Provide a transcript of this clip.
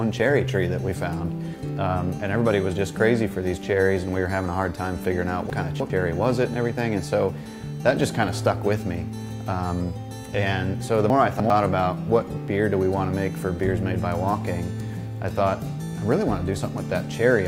one cherry tree that we found. Um, and everybody was just crazy for these cherries and we were having a hard time figuring out what kind of cherry was it and everything. And so that just kind of stuck with me. Um, and so the more I thought about what beer do we want to make for Beers Made by Walking, I thought, I really want to do something with that cherry